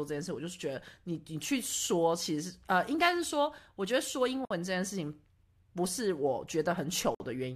这件事，我就是觉得你你去说，其实呃应该是说，我觉得说英文这件事情。不是我觉得很糗的原